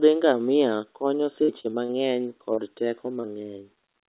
ngamia konyo seche mang'eny kod teko mang'eny.